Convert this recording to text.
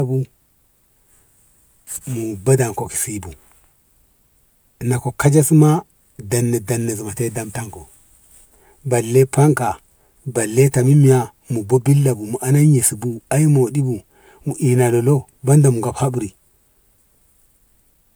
bu mu bdan ki sibu na kok ka jenan si ma eni dan na metan ko balle fanka balle ta min miya mu be billa mu anan yesu bu ai moɗi bu mu ina lolo kab habri